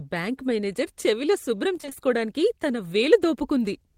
Bank manager చెవిలో శుభ్రం చేసుకోడానికి తన వేలు దోపుకుంది.